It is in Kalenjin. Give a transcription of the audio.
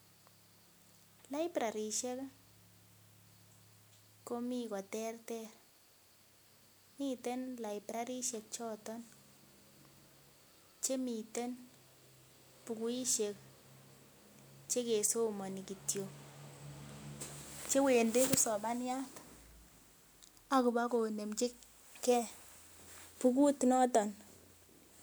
,librarishiek komii koterter miten librarishek choton chemiten bukuishek chekesomani kityok chewendi kipsomaniat akibokonemjigee bukut noton